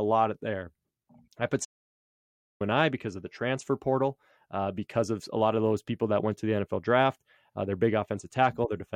lot there. I put UNI because of the transfer portal, uh, because of a lot of those people that went to the NFL draft uh, their big offensive tackle, their